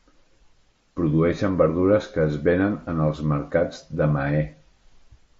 Produeixen verdures que es venen en els mercats de Mahé.